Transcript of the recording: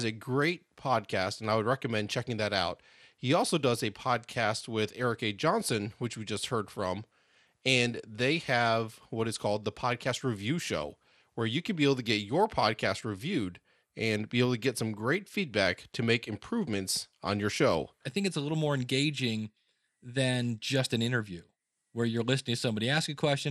a great podcast, and I would recommend checking that out. He also does a podcast with Eric K. Johnson, which we just heard from, and they have what is called the Podcast Review Show, where you can be able to get your podcast reviewed and be able to get some great feedback to make improvements on your show. I think it's a little more engaging than just an interview where you're listening to somebody ask a question